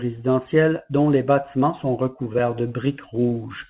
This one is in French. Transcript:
résidentielle dont les bâtiments sont recouverts de briques rouges.